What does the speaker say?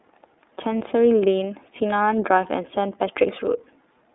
Chancery Lane Sinaran Drive and Saint Patrick's Road